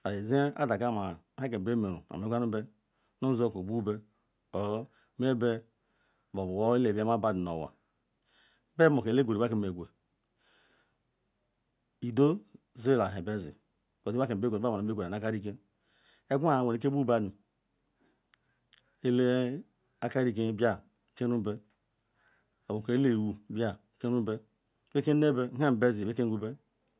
amazi yadaga ma nhaken bemeru ma ame qwaru be nu woke oqbube or mebe bewor elo yomebadu nu onwa, beqbumuko eloke qweru iwai eqwe lolo zila nu nhe bazi because iwai kam beqwuru bema nu beqweru nu akarike, eqwa werike gbu badu, ele akarike bia kerube moiko ele-iwu bia kerube bekerube nu nhe bezi bekekwbe